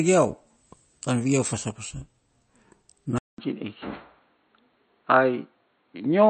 vagiau tan vegiau fa saposa naintin eitin ai nyo